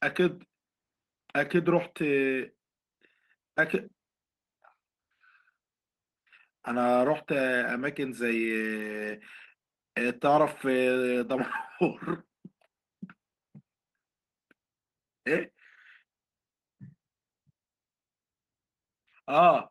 اكيد رحت أكيد انا رحت اماكن زي آه، تعرف آه، دمنهور ايه اه